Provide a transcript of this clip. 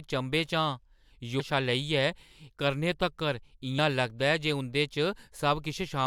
चंभे च आं, शा लेइयै करने तक्कर, इʼयां लगदा ऐ जे उंʼदे च सब किश